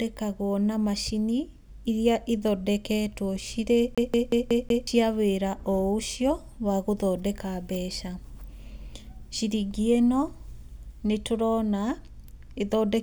ĩthondekagwo na macini iria cithondeketwo cirĩ cia wĩra o ũcio wa gũthondeka mbeca. Ciringi ĩno nĩ tũrona ĩthondeketwo